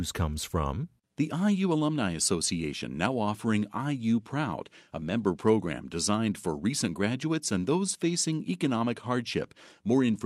comes from the IU Alumni Association now offering IU Proud, a member program designed for recent graduates and those facing economic hardship. More